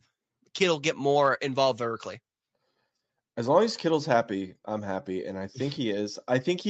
Kittle get more involved vertically? As long as Kittle's happy, I'm happy, and I think he is. I think he